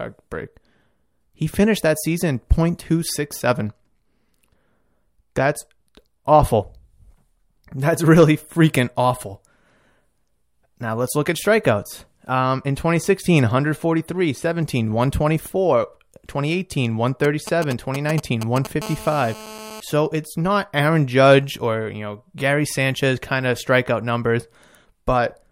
Star break. He finished that season 0.267. That's awful. That's really freaking awful. Now let's look at strikeouts. Um, in 2016, 143, 17, 124, 2018, 137, 2019, 155. So it's not Aaron Judge or, you know, Gary Sanchez kind of strikeout numbers, but